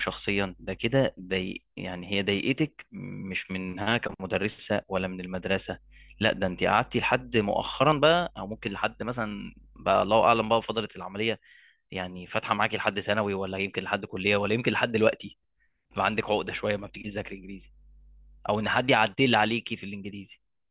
شخصيا ده كده ضايق يعني هي ضايقتك مش منها كمدرسة ولا من المدرسة لا ده انت قعدتي لحد مؤخرا بقى او ممكن لحد مثلا بقى الله اعلم بقى فضلت العملية يعني فاتحة معاكي لحد ثانوي ولا يمكن لحد كلية ولا يمكن لحد دلوقتي بقى عندك عقدة شوية ما بتيجي تذاكري انجليزي او ان حد يعدل عليكي في الانجليزي